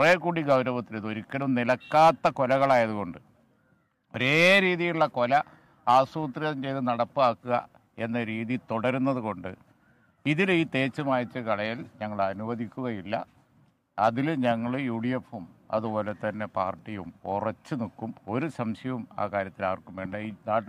കൂടി ഗൗരവത്തിൽ ഇത് ഒരിക്കലും നിലക്കാത്ത കൊലകളായതുകൊണ്ട് ഒരേ രീതിയിലുള്ള കൊല ആസൂത്രണം ചെയ്ത് നടപ്പാക്കുക എന്ന രീതി തുടരുന്നത് കൊണ്ട് ഇതിൽ ഈ തേച്ച് മായച്ച് കളയൽ ഞങ്ങൾ അനുവദിക്കുകയില്ല അതിൽ ഞങ്ങൾ യു ഡി എഫും അതുപോലെ തന്നെ പാർട്ടിയും ഉറച്ചു നിൽക്കും ഒരു സംശയവും ആ കാര്യത്തിൽ ആർക്കും വേണ്ട ഈ നാട്ടിലെ